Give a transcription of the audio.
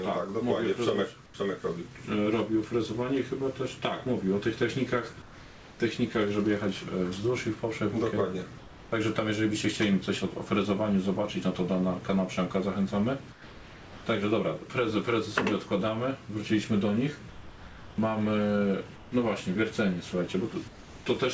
tak, tak dokładnie, Przemek, Przemek robił. E, robił frezowanie chyba też, tak, mówił o tych technikach, technikach, żeby jechać e, wzdłuż i w poprzek. Dokładnie. Także tam, jeżeli byście chcieli coś o frezowaniu zobaczyć, no to na kanał Przemka zachęcamy. Także dobra, frezy, frezy sobie odkładamy, wróciliśmy do nich. Mamy, no właśnie, wiercenie, słuchajcie, bo to, to też